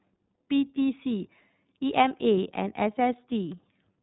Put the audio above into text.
P T C E M A and S S T